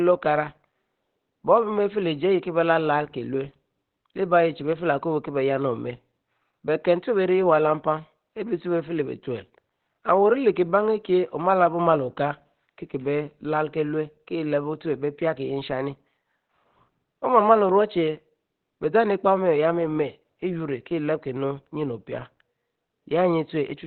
oloro okara, bon aribiemieh, biefileji ihieh kie bie leh lekula lebbie ayehieh biefikubo kie byenn mer, bie kinn chie bie releyeh leh-mpan, bie ute biefilebetule, and wu orileh-kie bann ihieh omleh bomiel okie, kieh bie lukieh wre, kile bo chie kie bie pie lehishnn oma-mieh oru chie bie zm ipah omeh imei, kiekieh ipie kie lehishinn, bienne chie